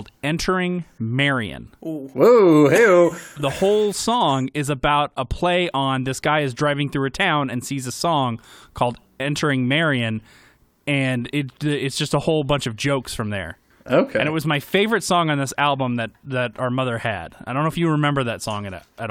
"Entering Marion." Whoa, hey The whole song is about a play on this guy is driving through a town and sees a song called "Entering Marion," and it it's just a whole bunch of jokes from there. Okay. And it was my favorite song on this album that that our mother had. I don't know if you remember that song at, at